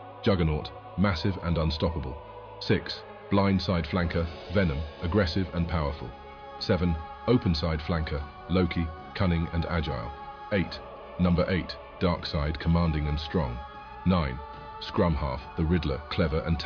Juggernaut, massive and unstoppable. Six, blindside flanker, Venom, aggressive and powerful. Seven, Open side flanker, Loki, cunning and agile. 8. Number 8, Darkseid, commanding and strong. 9. Scrum half, the Riddler, clever and